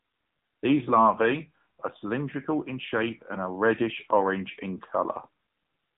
These larvae are cylindrical in shape and are reddish orange in color.